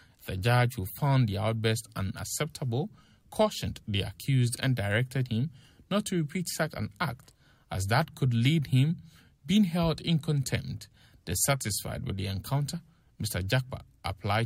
The judge, who found the outburst unacceptable, cautioned the accused and directed him not to repeat such an act, as that could lead him being held in contempt. Dissatisfied with the encounter, Mr. Jakpa applied